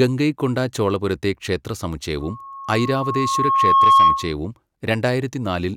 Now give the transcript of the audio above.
ഗംഗൈകൊണ്ട ചോളപുരത്തെ ക്ഷേത്ര സമുച്ചയവും ഐരാവതേശ്വര ക്ഷേത്ര സമുച്ചയവും രണ്ടായിരത്തിനാലിൽ